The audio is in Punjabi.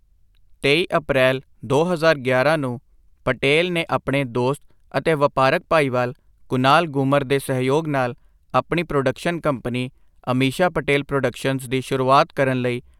ਤੇਈ ਅਪ੍ਰੈਲ ਦੋ ਹਜ਼ਾਰ ਗਿਆਰਾਂ ਨੂੰ, ਪਟੇਲ ਨੇ ਆਪਣੇ ਦੋਸਤ ਅਤੇ ਵਪਾਰਕ ਭਾਈਵਾਲ ਕੁਨਾਲ ਗੂਮਰ ਦੇ ਸਹਿਯੋਗ ਨਾਲ ਆਪਣੀ production company Ameesha Patel productions ਦੀ ਸ਼ੁਰੂਆਤ ਕਰਨ ਲਈ